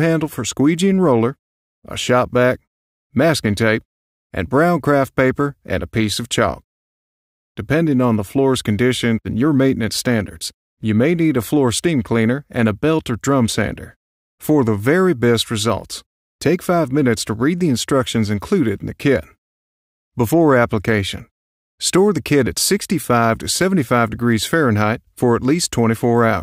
handle for squeegee and roller, a shop bag, masking tape, and brown craft paper and a piece of chalk. Depending on the floor's condition and your maintenance standards, you may need a floor steam cleaner and a belt or drum sander. For the very best results, take five minutes to read the instructions included in the kit. Before application, store the kit at 65 to 75 degrees Fahrenheit for at least 24